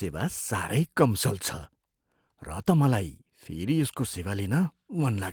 सेवा सारै कमसल छ र त मलाई फेरि यसको सेवा लिन मन